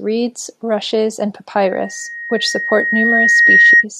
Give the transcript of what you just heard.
reeds, rushes, and papyrus, which support numerous species.